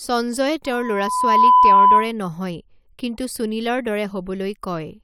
সঞ্জয়ে তেওঁৰ ল'ৰা ছোৱালীক তেওঁৰ দৰে নহয় কিন্তু সুনীলৰ দৰে হ'বলৈ কয়।